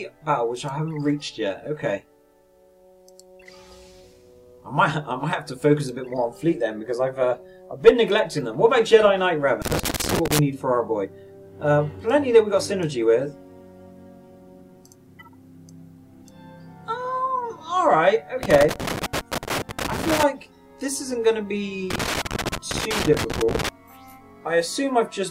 battle, which I haven't reached yet. Okay. I might, I might have to focus a bit more on fleet then, because I've, uh, I've been neglecting them. What about Jedi Knight Revan? Let's just see what we need for our boy. Uh, plenty that we got synergy with. Um, alright, okay. I feel like this isn't going to be too difficult. I assume I've just